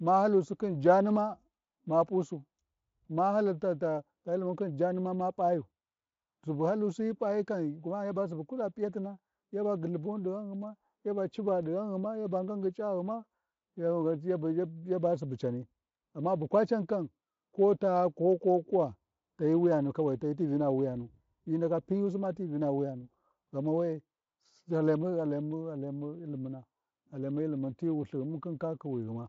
Ma halusi khin jani ma, ma Pa'su, ma hala ta ta Ilimun ma khin janima ma P’ayu subu halusi hyi P’ayi kan, gwamana yaba subu kuʒa P’iyatina, yaba gyullhubuni ɗi ghanghina, iyaba civa ɗi ghanghima, yaba ngangyic’aghima, yo-ya-ya yaba su cani, ma bu kwa can kan, ko ta koƙuwa tani wuyanu kowayu, tani ti vina wuyanu hyi ndaka Pinyusima fi Vina wuyanu, ghama we-e, halemu, halemu, Halimu llimuna, Halemu llimun ti muLthighin khin kakhiwughima,